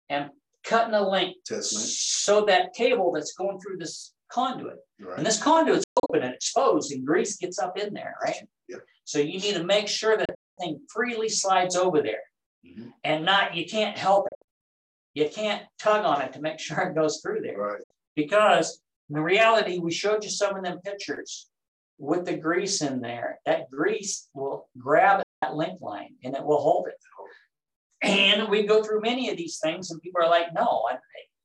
and cutting a link, so that cable that's going through this conduit. Right. And this conduit's open and exposed, and grease gets up in there, right? So you need to make sure that that thing freely slides over there mm-hmm. and not, you can't help it. You can't tug on it to make sure it goes through there. Right. Because in reality, we showed you some of them pictures with the grease in there. That grease will grab at that link line and it will hold it. And we go through many of these things, and people are like, no, I,